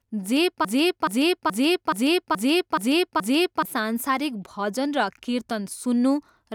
जे संसारिक भजन र कीर्तन सुन्नु